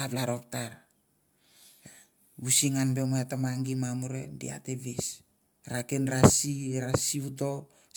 lalro patar, usi ngan mo e tama gi namune di ate ves, ra ken ra si, ra si vato,